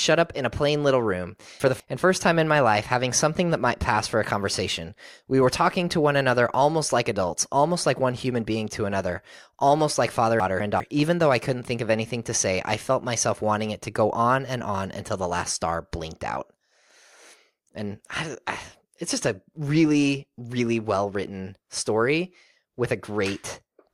shut up in a plain little room and for the first time in my life having something that might pass for a conversation we were talking to one another almost like adults almost like one human being to another almost like father and daughter even though i couldn't think of anything to say i felt myself wanting it to go on and on until the last star blinked out and I, I, it's just a really really well written story with a great